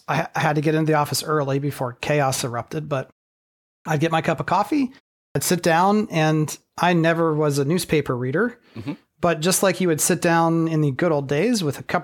I, I had to get into the office early before chaos erupted, but I'd get my cup of coffee. I'd sit down, and I never was a newspaper reader. Mm-hmm. But just like you would sit down in the good old days with a cup